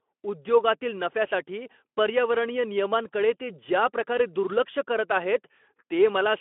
उद्योगातील नफ्यासाठी पर्यावरणीय नियमांकडे ते ज्या प्रकारे दुर्लक्ष करत आहेत, ते मला